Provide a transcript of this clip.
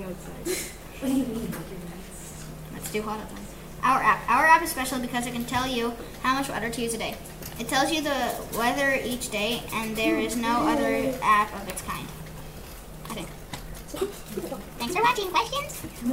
outside. Let's do hot Our app. Our app is special because it can tell you how much water to use a day. It tells you the weather each day, and there is no other app of its kind. I think. Thanks for watching. Questions?